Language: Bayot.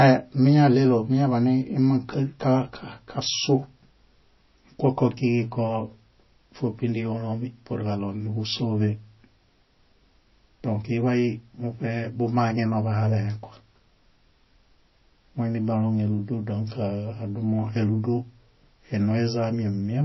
míñaɭelo miñaḃanimã ka- ka- kasukoko kíġi koo fópindiġẽolomi puruġaɭo núġusove, iḃay muṗe bumaŋenobahalehekua. Moinibaloŋ éludu; dõkk adumo éludu énoo ezamiem míama.